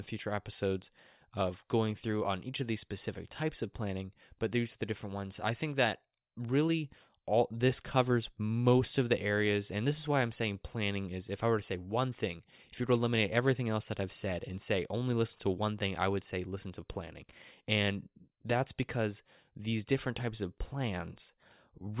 future episodes of going through on each of these specific types of planning, but these are the different ones. I think that really all this covers most of the areas and this is why I'm saying planning is if I were to say one thing, if you were to eliminate everything else that I've said and say only listen to one thing, I would say listen to planning. And that's because these different types of plans